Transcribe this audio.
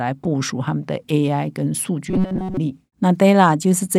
来部署他们的 AI 跟数据的能力。那 Della 就是这